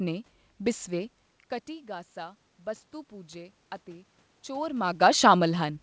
ਬਿਸਵੇ, ਕਟੀ ਗਾਸਾ, ਬਸਤੂ ਪੁਜੇ ਅਤੇ ਚੋਰ ਮਾਗਾ ਸ਼ਾਮਲ ਹਨ।